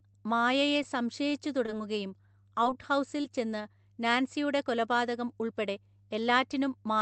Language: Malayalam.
മായയെ സംശയിച്ചുതുടങ്ങുകയും ഔട്ട്ഹൗസിൽ ചെന്ന് നാൻസിയുടെ കൊലപാതകം ഉൾപ്പെടെ എല്ലാറ്റിനും